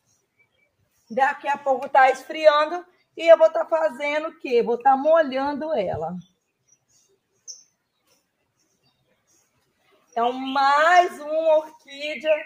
Daqui a pouco está esfriando e eu vou estar tá fazendo o quê? Vou estar tá molhando ela. Então, mais uma orquídea